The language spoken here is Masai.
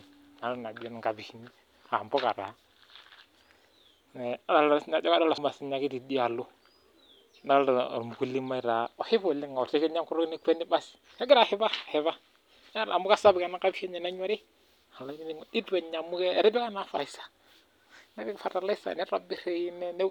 naa kadolita siniche sukuma tidialo nadolita oo mkulima oshipa oleng amu kisapuk ena kapish enye nenyori nituu Enya amu etipaka naa fertilizer nitobir